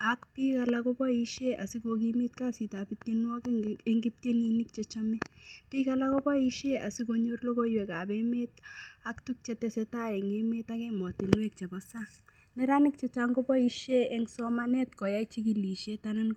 ak biik alak koboishe asikokimit kasitab tyenwokik eng' kiptyeninik chechomei biik alak koboishe asikonyor lokoiwekab emet ak tukcheteseitai eng' emet ak emotinwek chebo sang' neranik chechang' koboishe eng' somanet koyai chikilishet anan